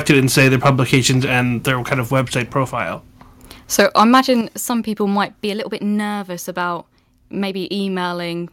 in say their publications and their kind of website profile so i imagine some people might be a little bit nervous about maybe emailing